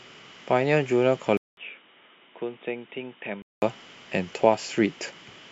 Pioneer Junior College Koon Seng Ting Temple and Tuas Street